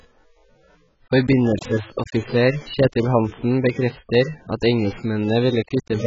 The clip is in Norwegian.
Forbindelsesoffiser Kjetil Hanssen bekrefter at engelskmennene ville kvitte